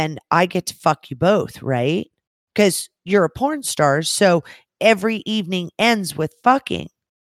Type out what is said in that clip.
then I get to fuck you both, right? Because you're a porn star. So every evening ends with fucking.